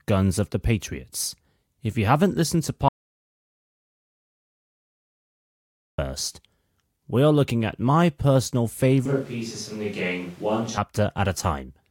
Guns of the Patriots. If you haven't listened to part first. We are looking at my personal favourite pieces from the game, one chapter at a time.